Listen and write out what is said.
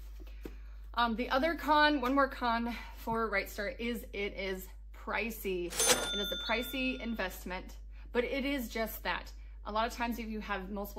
Um, the other con, one more con for Right Start is it is pricey. It is a pricey investment, but it is just that. A lot of times if you have multiple